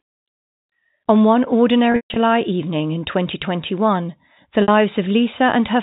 On one ordinary July evening in 2021, the lives of Lisa and her